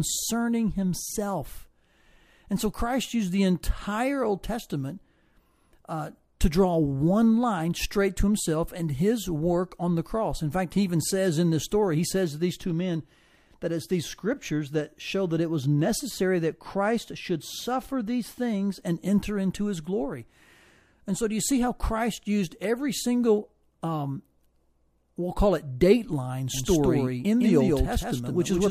concerning himself. And so Christ used the entire Old Testament uh, to draw one line straight to himself and his work on the cross. In fact, he even says in this story, he says to these two men that it's these scriptures that show that it was necessary that Christ should suffer these things and enter into his glory. And so, do you see how Christ used every single, um, we'll call it dateline story in the Old Testament, which is what